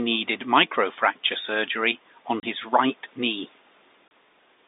needed microfracture surgery on his right knee.